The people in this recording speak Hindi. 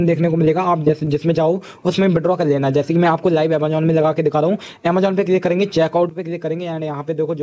देखने को मिलेगा आप जैसे जिसमें जाओ उसमें विड्रॉ कर लेना जैसे कि मैं आपको लाइव अमेजॉन में लगा के दिखा रहा हूँ अमेजन पे क्लिक करेंगे चेकआउट पे क्लिक करेंगे एंड यहाँ पे देखो जो भी है